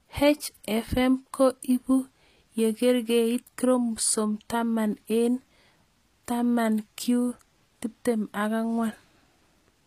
SHFM ko ipu ye karkeit chromosom taman eng' 10q24